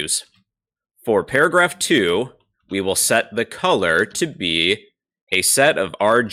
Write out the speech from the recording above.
For paragraph 2, we will set the color to be a set of